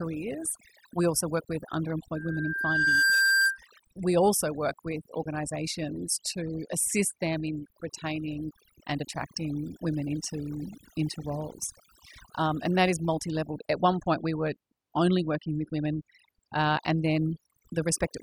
careers. We also work with underemployed women in finding jobs. We also work with organisations to assist them in retaining and attracting women into into roles. Um, and that is multi-leveled. At one point, we were only working with women, uh, and then the Respect at